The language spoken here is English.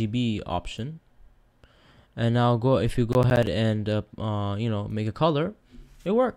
RGB option and now go if you go ahead and uh, uh, you know make a color it works